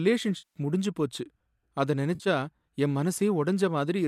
relationship முடிஞ்சு போச்சு, அத நனைச்சா என் மனசே ஒடஞ்ச மாதிரி